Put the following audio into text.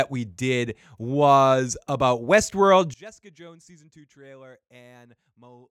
that we did was about Westworld, Jessica Jones season two trailer, and Mal-